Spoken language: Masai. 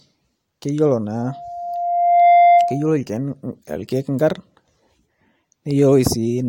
keyioloi irkeek inkarn neyioloi sii